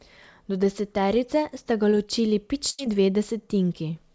Do deseterice sta ga ločili pičli dve desetinki.